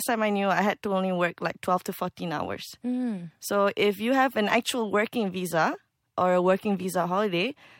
time I knew, I had to only work like 12 to 14 hours. Mm. So if you have an actual working visa or a working visa holiday,